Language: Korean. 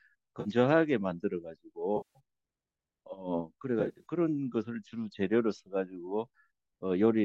건조하게 만들어가지고 어 그래가지고 그런 것을 주로 재료로 써가지고 어 요리를